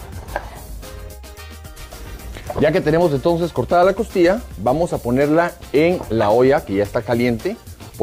Ya que tenemos entonces cortada la costilla, vamos a ponerla en la olla que ya está caliente.